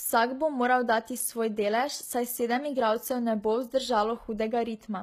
Vsak bo moral dati svoj delež, saj sedem igralcev ne bo vzdržalo hudega ritma.